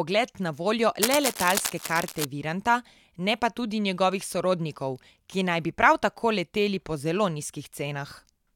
vpogled na voljo le letalske karte Viranta, ne pa tudi njegovih sorodnikov, ki naj bi prav tako leteli po zelo nizkih cenah.